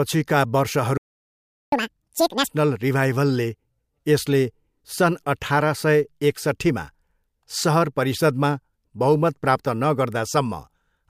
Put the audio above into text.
वर्षहरूमा, चेक न्यासनल रिभाइभलले यसले सन् अठार सय एकसठ्ठीमा सहर परिषद्मा बहुमत प्राप्त नगर्दासम्म